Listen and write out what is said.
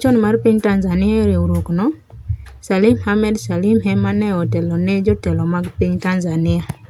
machon mar piny Tanzania e riwruokno, Salim Ahmed Salim ema ne otelo ne jotelo mag piny Tanzania.